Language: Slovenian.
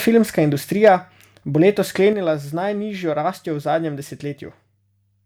filmska industrija bo leto sklenila z najnižjo rastjo v zadnjem desetletju.